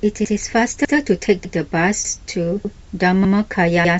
it is faster to take the bus to Dhammakaya